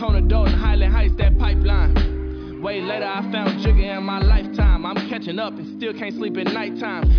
Kona Dalton, Highland Way later, I found sugar in my lifetime. I'm catching up and still can't sleep at nighttime.